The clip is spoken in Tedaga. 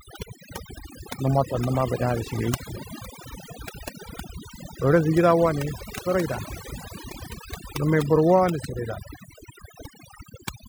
numo to numa guda-ã du numo šîgei čî, ôrozi yidaũwo ni suru yidanú, numi-ĩ buruwoo ni suru yidanú,